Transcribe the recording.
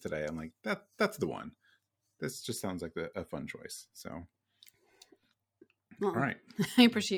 today, I'm like, that that's the one this just sounds like a, a fun choice. So, well, all right. I appreciate